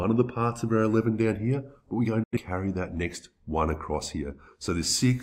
of the parts of our 11 down here, but we're going carry that next one across here. So this 6